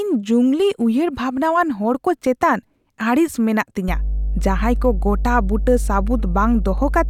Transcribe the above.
ᱤᱧ ᱡᱩᱝᱞᱤ ᱩᱭᱦᱟᱹᱨ ᱵᱷᱟᱵᱱᱟᱣᱟᱱ ᱦᱚᱲ ᱠᱚ ᱪᱮᱛᱟᱱ ᱟᱹᱲᱤᱥ ᱢᱮᱱᱟᱜ ᱛᱤᱧᱟᱹ, ᱡᱟᱦᱟᱸᱭ ᱠᱚ ᱜᱚᱴᱟᱼᱵᱩᱴᱟᱹ ᱥᱟᱹᱵᱩᱫᱽ ᱵᱟᱝ ᱫᱚᱦᱚ ᱠᱟᱛᱮ